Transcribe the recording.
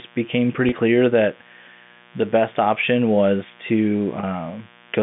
just became pretty clear that the best option was to um, go